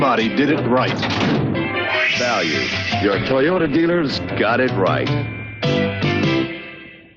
did it right. Value. Your Toyota dealer's got it right.